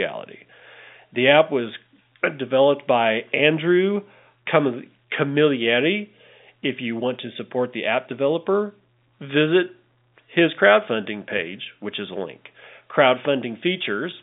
reality. The app was developed by Andrew Cam- Camilleri. If you want to support the app developer, visit his crowdfunding page, which is a link. Crowdfunding features